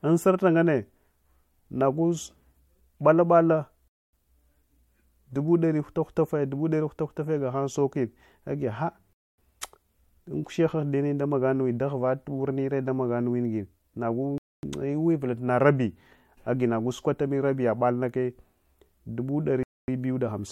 ansarta nganne, nagus bala bala ɗubu ɗari hutaf hutafye gahan sokinne agi tsa ankusheh ahɗiyana ɗamagatunuya ɗahuva warnine nagu kormi ɗamaganuwine awivula narabi sukwatani narabiya balna kaya ɗubu ɗaribiyu da hamsin